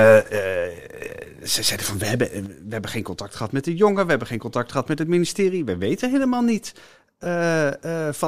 eh, ze zeiden van, we hebben, we hebben geen contact gehad met de jongen, we hebben geen contact gehad met het ministerie, we weten helemaal niet eh, van,